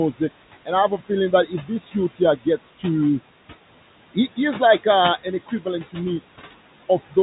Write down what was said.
music. And I have a feeling that if this youth here gets to, he is like uh, an equivalent to me of